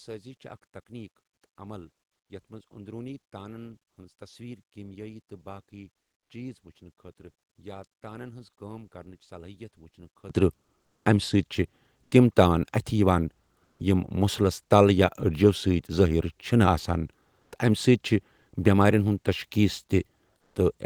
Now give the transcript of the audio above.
سٲزی چھِ اَکھ تَکنیٖک تہٕ عَمل یَتھ مَنٛز اۆنٛدروٗنی تانَن ہٕنٛز تَصویٖر کیٖمیٲیی تہٕ باقی چیٖز وُچھنہٕ خٲطرٕ یا تانَن ہٕنٛز کٲم کَرنٕچ صَلٲہِیتھ وُچھنہٕ خٲطرٕ اَمہِ سٟتۍ چھِ تِم تان اَتھہٕ یِوان یِم مٕسلَس تَل یا أڈِجو سٟتؠ ظٲیِر چھِ نہٕ آسان تہٕ اَمہِ سۭتۍ چھِ بؠمارؠَن ہُنٛد تَشخیٖص تہِ تہٕ